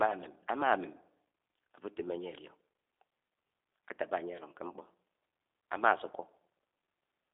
mmé mém, a̱ma mẹm afó ateḿe áṇye aliọk, ataba anye alo̱n ke ṃkpo am̱asukọ